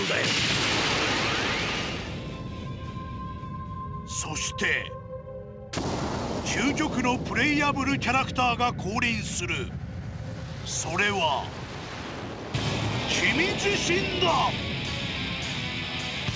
んだよそして究極のプレイヤブルキャラクターが降臨するそれは君自身だ